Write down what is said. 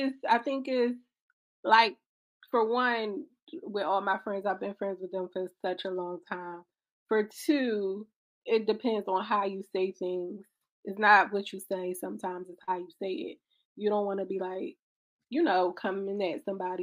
it's I think it's like for one, with all my friends, I've been friends with them for such a long time. For two, it depends on how you say things. It's not what you say, sometimes it's how you say it. You don't want to be like, you know, coming at somebody